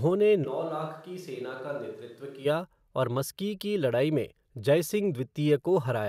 उन्होंने नौ लाख की सेना का नेतृत्व किया और मस्की की लड़ाई में जयसिंह द्वितीय को हराया।